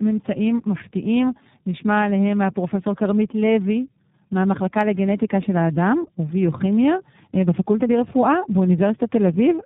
ממצאים מפתיעים. נשמע עליהם מהפרופסור כרמית לוי, מהמחלקה לגנטיקה של האדם וביוכימיה בפקולטה לרפואה באוניברסיטת תל אביב,